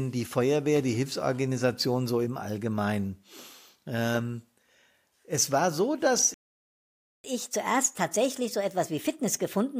die Feuerwehr, die Hilfsorganisation so im Allgemeinen. Ähm, es war so, dass ich zuerst tatsächlich so etwas wie Fitness gefunden